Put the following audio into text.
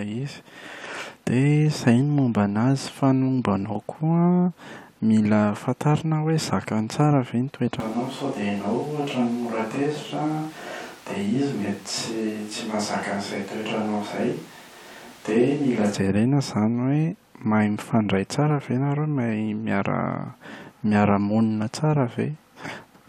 ilay izy. Dia izay ny momban'azy fa ny mombanao koa an mila fantarina hoe zakany tsara ve ny toetranao, sao dia ianao ohatra no mora tezitra an dia izy mety tsy tsy mahazaka an'izay toetranao izay. Dia mila jerena izany hoe mahay mifandray tsara ve nareo? Mahay miara miara-monina tsara ve?